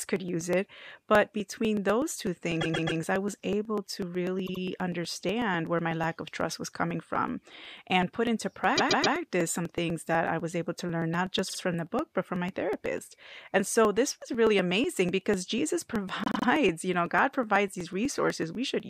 could use it. But between those two things, I was able to really understand where my lack of trust was coming from and put into practice some things that I was able to learn, not just from the book, but from my therapist. And so so this was really amazing because Jesus provides, you know, God provides these resources. We should